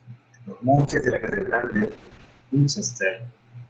Los monjes de la Catedral de Winchester